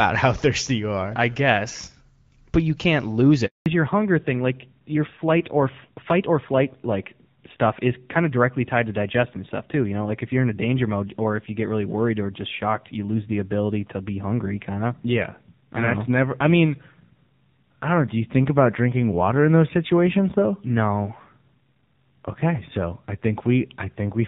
about how thirsty you are. I guess, but you can't lose it because your hunger thing, like your flight or f- fight or flight, like stuff is kind of directly tied to digestion stuff too. You know, like if you're in a danger mode or if you get really worried or just shocked, you lose the ability to be hungry, kind of. Yeah, and that's know. never. I mean, I don't know. Do you think about drinking water in those situations though? No. Okay, so I think we I think we